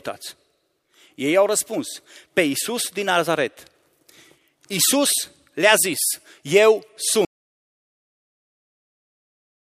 căutați? Ei au răspuns, pe Iisus din Nazaret. Iisus le-a zis, eu sunt.